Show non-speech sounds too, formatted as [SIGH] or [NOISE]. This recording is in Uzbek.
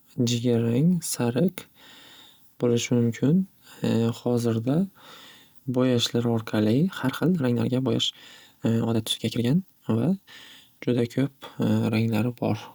jigarrang, sariq bo'lishi mumkin. [HESITATION] Xozirda bo'yashlar orqali xarxil ranglarga bo'yash [HESITATION] odat tusiga kirgan va juda ko'p [HESITATION] ranglari bor.